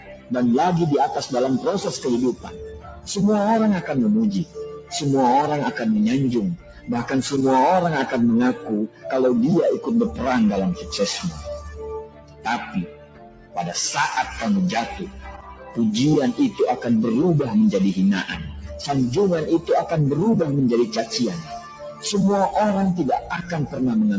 dan lagi di atas dalam proses kehidupan, semua orang akan memuji. Semua orang akan menyanjung, bahkan semua orang akan mengaku kalau dia ikut berperan dalam suksesmu. Tapi pada saat kamu jatuh, pujian itu akan berubah menjadi hinaan, sanjungan itu akan berubah menjadi cacian. Semua orang tidak akan pernah menganggapmu